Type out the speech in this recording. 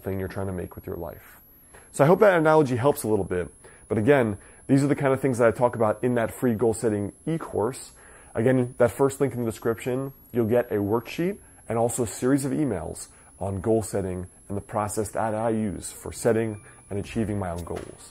thing you're trying to make with your life. So, I hope that analogy helps a little bit. But again, these are the kind of things that I talk about in that free goal setting e-course. Again, that first link in the description, you'll get a worksheet and also a series of emails on goal setting and the process that I use for setting and achieving my own goals.